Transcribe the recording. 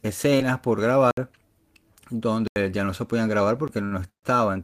escenas por grabar. donde ya no se podían grabar porque no estaba,